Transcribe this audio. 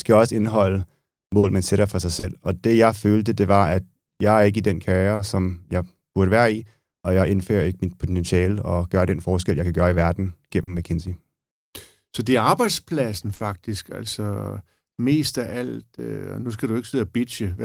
skal også indeholde mål, man sætter for sig selv. Og det jeg følte, det var, at jeg er ikke i den karriere, som jeg burde være i, og jeg indfører ikke mit potentiale og gør den forskel, jeg kan gøre i verden gennem McKinsey. Så det er arbejdspladsen faktisk, altså mest af alt, øh, nu skal du ikke sidde og bitche, i hvert